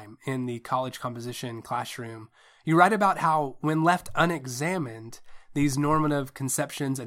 in the College Composition Classroom. You write about how, when left unexamined, these normative conceptions and